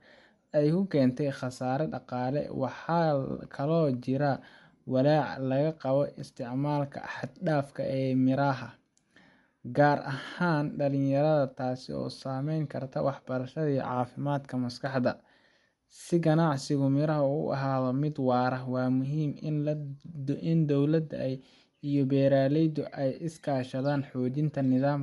ay ku keentay khasaare dhaqaale. Waxaa kaloo jira walaac laga qabo isticmaalka xad-dhaafka ah ee miraha, gaar ahaan dhalinyarada, taas oo saameyn karta waxbarashada iyo caafimaadka maskaxda. Si ganacsiga miraha uu u ahaado mid waara, waxaa muhiim ah in dowladda iyo beeraleydu ay iska kaashadaan xoojinta nidaamka